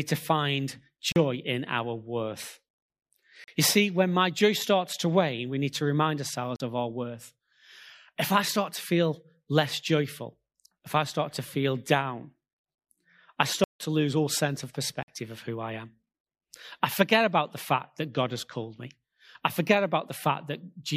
need to find joy in our worth. You see, when my joy starts to wane, we need to remind ourselves of our worth. If I start to feel less joyful, if I start to feel down, I start to lose all sense of perspective of who I am. I forget about the fact that God has called me. I forget about the fact that